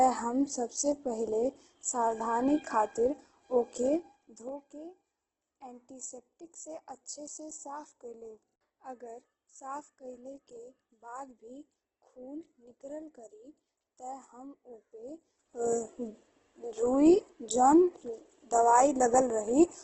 ते हम सबसे पहिले सावधानी खातिर ओके धो के एंटीसेप्टिक से अच्छे से साफ कइ लेब। अगर साफ कईले के बाद भी खून निकरल करी ते हम ओपे रूई जौ दवाई लगल रही